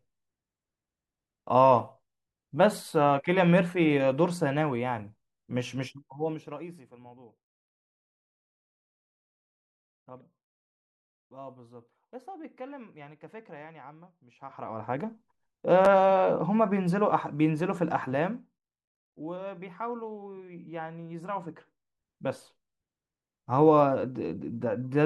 اه بس آه، كيليان ميرفي دور ثانوي يعني مش مش هو مش رئيسي في الموضوع طب اه بالظبط بس هو بيتكلم يعني كفكرة يعني عامة مش هحرق ولا حاجة آه هما بينزلوا أح... بينزلوا في الأحلام وبيحاولوا يعني يزرعوا فكرة بس هو د- د- ده ده,